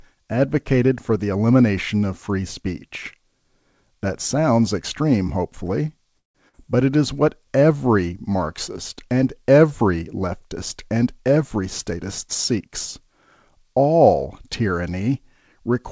advocated for the elimination of free speech. That sounds extreme, hopefully, but it is what every Marxist and every leftist and every statist seeks. All tyranny